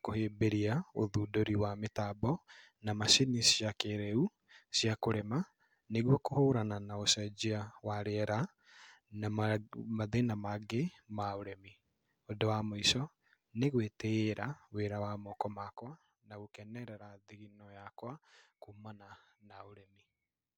kũhĩmbĩria ũthundũri wa mĩtambo na macini cia kĩĩrĩu cia kũrĩma nĩgwo kũhũrana na ũcenjia wa rĩera na mathĩna mangĩ ma ũrĩmi. Ũndũ wa mũico, nĩ gwitĩĩra wĩra wa moko makwa na gũkenerera thigino yakwa kumana na ũrĩmi.